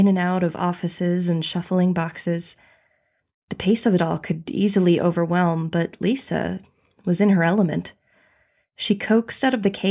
and out of offices and shuffling boxes. The pace of it all could easily overwhelm, but Lisa was in her element. She coaxed out of the